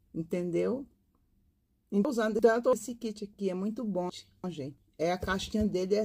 Entendeu? Então, eu tô usando esse kit aqui, é muito bom, gente. É a caixinha dele, é